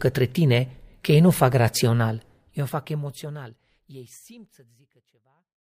către tine, că ei nu fac rațional, o fac emoțional. Ei simt să-ți zică ceva